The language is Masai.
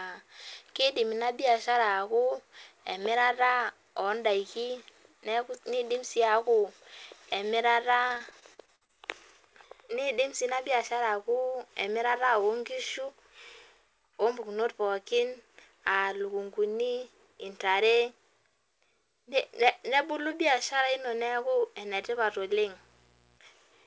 aa keidim ina biashara aku emirata oondaiki neidim sii aku emirate o nkishu oo mpukunot pooki aa nkishu, ilikunkuni, ntare nebulu biashara ino neaku enetipat oleng